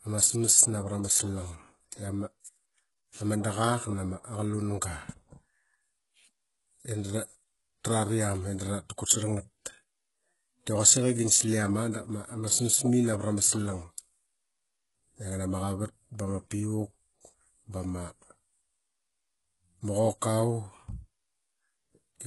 asmas navra maslang, i ama adaqa qan ama aqalunga. I daratrariam i dara kusari rangat de quasik i gangsa liama davama asmas mai navra maslang. Inga ama quvat bama apiuk, bama qokau, de